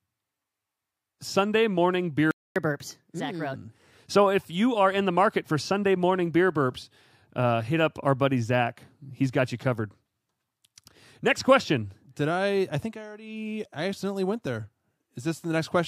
Sunday morning beer burps. Zach mm. wrote. So if you are in the market for Sunday morning beer burps, uh, hit up our buddy Zach. He's got you covered. Next question. Did I? I think I already. I accidentally went there. Is this the next question?